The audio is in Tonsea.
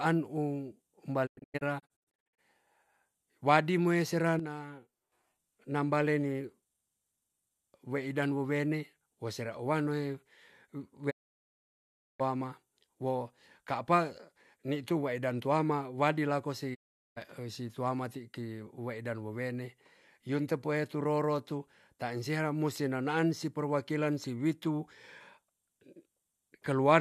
an ung bale nera wadi moe sera na nambale ne we idan wowene wo sera a noe tua ma wo kapa nitu waedan tuama wadi lako si wae si tuama ti ki waedan wowene yun tepue tyroro tu tan sera mu se nenaan si perwakilan si witu